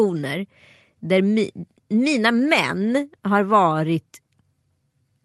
relationer där mi... mina män har varit